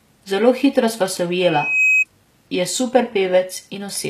Zelo hitro sva se ujela, je super pevec in